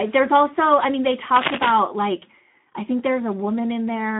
right? There's also, I mean, they talked about like, I think there's a woman in there